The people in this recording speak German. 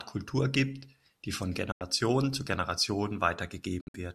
Kultur gibt, die von Generation zu Generation weitergegeben wird.